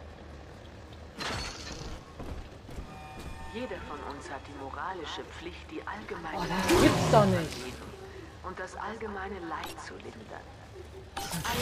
Stolz hat die moralische Pflicht, die allgemeine oh, das gibt's doch nicht. und das allgemeine Leid zu lindern. Allein